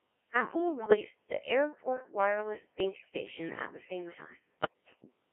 Apple released the AirPort Wireless Base Station at the same time.